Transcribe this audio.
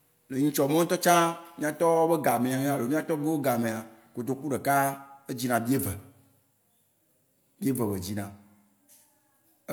le nyitsɔ mawó ŋutɔ tsã, mía tɔwo be gamea, alo mía tɔgbuiwó be gamea, kotoku ɖekaa, edzi na bieve. Bieve be dzina.